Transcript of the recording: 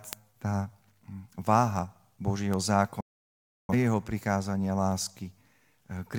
tá váha Božieho zákona jeho prikázania lásky, e,